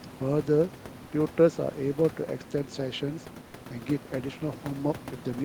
further tutors are able to extend sessions and give additional homework if the need